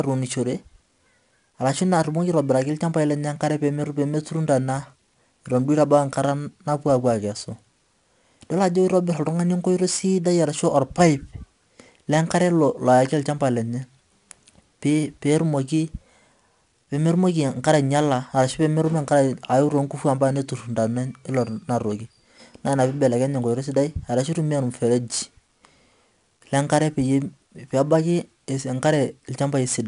aitabaki enkare ntana pemepuku ntana idol ajo kitobir oltungani enkare sidai ashu pmetumoki enkarw ailepea na inapibelekenye enkoitoi sidai ashu pitumia ormusereji pebaki enkare ilchambai esidai